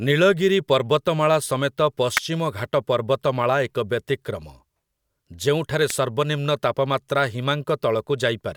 ନୀଳଗିରି ପର୍ବତମାଳା ସମେତ ପଶ୍ଚିମଘାଟ ପର୍ବତମାଳା ଏକ ବ୍ୟତିକ୍ରମ, ଯେଉଁଠାରେ ସର୍ବନିମ୍ନ ତାପମାତ୍ରା ହିମାଙ୍କ ତଳକୁ ଯାଇପାରେ ।